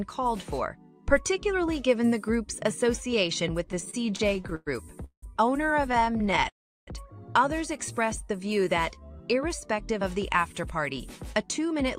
uncalled for, particularly given the group's association with the CJ Group, owner of Mnet, others expressed the view that, irrespective of the afterparty, a two-minute